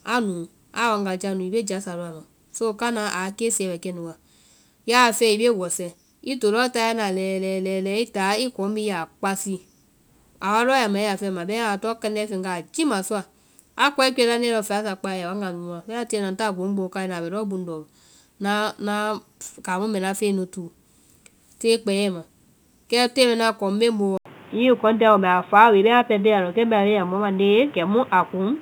Anúu, aa waga ja núu i bee jasa lɔ a ma, so kanaa i kesiɛ bɛ kɛnu wa. Jáa a fɛe i bee wɛsɛ, i to lɔɔ tayɛ na lɛɛ lɛɛ lɛɛ lɛɛ i táa i kɔŋ bi i ya kpási, a wa lɔɔ yaa ma i yaa fɛma, bɛmaã a tɔŋ kɛndɛ́ feŋ wa a jímasɔa. A koae kuɛ laŋnde lɔɔ fɛa sakpá a yaa waga núu a, kii mu kɛima ŋ táa gboŋgboŋ káí na a bɛ lɔɔ buŋndɔ kaŋmu mbɛ ŋna fɛɛ nu túu tée kpɛa ma. Kɛ tée mɛnua kɔŋ bee ŋ booɔ, hiŋi wi kɔŋ tia ŋ boo mbɛ a fáa wi, bɛma pɛɛ mbe a lɔŋ, kɛ mbɛ a bea mɔ mande ye kɛ